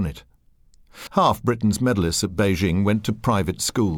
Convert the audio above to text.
it. Half Britain's medalists at Beijing went to private schools.